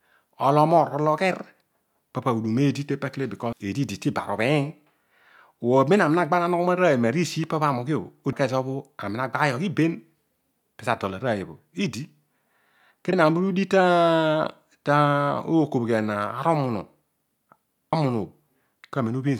orol omoor orol ogher ipa pa aghudum eedi te pa because eedi idi ti barubhiiny. Amem ami na agba na nogho rooy mariisi pabho aami ughi o odogha kezo bho ami na gbayogh iben pezo adol aroiy idi. Kamem ami uru udigh tookobhghian arum unu mamem uru ubhin